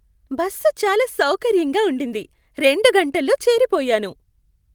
Bus చాలా సౌకర్యంగా ఉండింది, రెండు గంటల్లో చేరిపోయాను.